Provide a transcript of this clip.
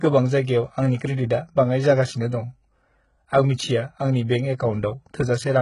गोबां जायगायाव आंनि क्रेडिटआ बाङाइ जागासिनो दं। आं मिथिया आंनि बेंक एकाउन्टाव थोजासे